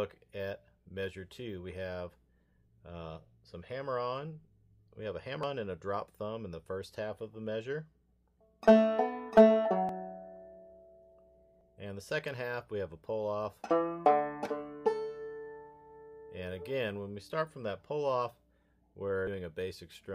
look at measure two. We have uh, some hammer on. We have a hammer on and a drop thumb in the first half of the measure. And the second half, we have a pull off. And again, when we start from that pull off, we're doing a basic strum.